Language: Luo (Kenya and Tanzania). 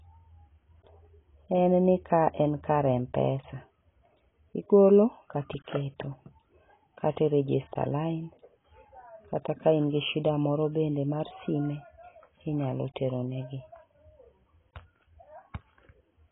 en ni ka en kar Mpesa, igolo kata iketo, kata i register lain kata ka in gi shida moro bende mar sime, inyalo tero ne gi.